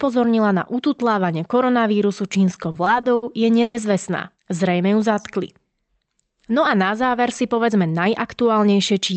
upozornila na ututlávanie koronavírusu čínskou vládou, je nezvesná. Zrejme ju zatkli. No a na záver si povedzme najaktuálnejšie